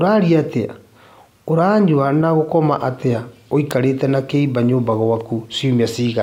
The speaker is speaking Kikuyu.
Ũrarĩa atĩa, ũranyua na gũkoma atĩa ũikarĩte na kĩimba nyũmba gwaku ciumia cigana